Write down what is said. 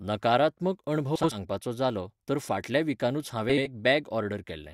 नकारात्मक अणभव सांगपाचो जालो, तर फाटल्या विकानूच हांवें एक बॅग ऑर्डर केल्लें.